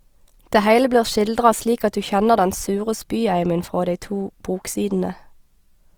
Det heile blir skildra slik at du kjenner den sure spyeimen frå dei to boksidene!